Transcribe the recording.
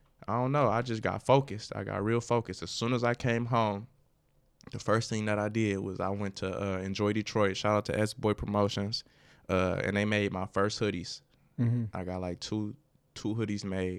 I don't know. I just got focused. I got real focused. As soon as I came home, the first thing that I did was I went to uh, Enjoy Detroit. Shout out to S Boy Promotions. Uh, and they made my first hoodies. Mm-hmm. I got like two two hoodies made,